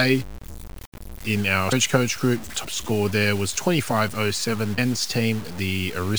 in our Supercoach coach group, top score there was 2507. Ben's team, the